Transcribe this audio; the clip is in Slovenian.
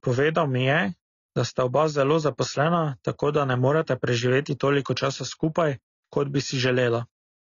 Povedal mi je, da sta oba zelo zaposlena, tako da ne moreta preživeti toliko časa skupaj, kot bi si želela.